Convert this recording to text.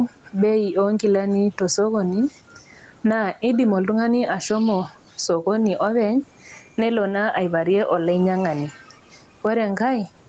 bei oo nkilani te sokoni, naa eidim oltung'ani ashomo sokoni openy, nelo naa aiparie olaiyangani . Ore enkai,